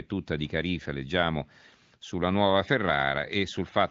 è tutta di Carife, leggiamo sulla nuova Ferrara e sul Fatto